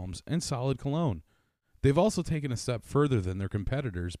balms, and solid cologne. They've also taken a step further than their competitors